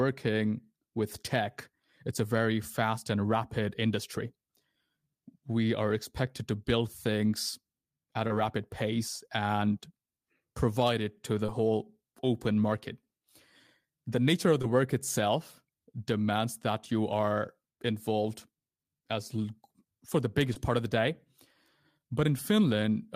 working with tech, it's a very fast and rapid industry. We are expected to build things at a rapid pace and provide it to the whole open market. The nature of the work itself demands that you are involved as for the biggest part of the day. But in Finland,